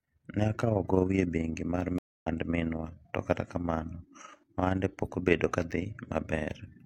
en akawo gowi e bengi mar ohand minwa to kata kamano, ohande pok obedo ka dhi maber